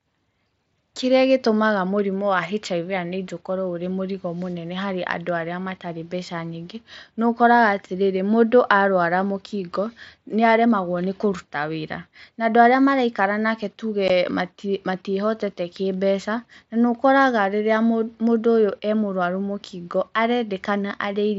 Kĩrĩa gĩtũmaga mũrimũ wa HIV and AIDS ũrĩ mũrigo mũnene harĩ andũ matarĩ mbeca nyingĩ, nĩ ũkoraga atĩrĩrĩ, mũndũ arwara mũkingo, nĩ aremagwo nĩ kũruta wĩra, na andũ arĩa maraikara nake tuge matiĩhotete kĩmbeca, na nĩ ũkoraga rĩrĩa mũndũ ũyũ e mũrwaru mũkingo, arendekana arĩe